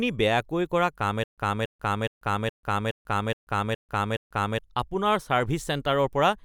বেয়াকৈ কৰা কাম আপোনাৰ ছাৰ্ভিছ চেণ্টাৰৰ পৰা